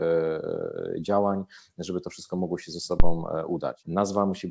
działań, żeby to wszystko mogło się ze sobą udać. Nazwa musi